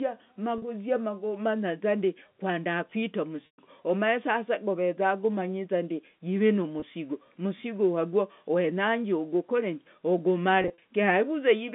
maguzi magumanyazande ndakwita umusigu. umanye sada goveza gumanyizande yive numusigu, umusigu wagwo wenyangi ogokorendi ugumare. Kari na yiv